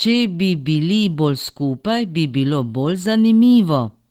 Če bi bili bolj skupaj, bi bilo bolj zanimivo.